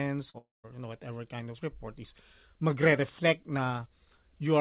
you know whatever kind of report is magre-reflect na you